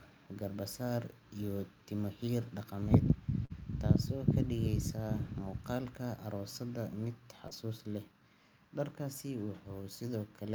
garbasaar, iyo timoxir dhaqameed, taasoo ka dhigaysa muuqaalka aroosadda mid xusuus leh. Dharkaasi wuxuu sidoo kale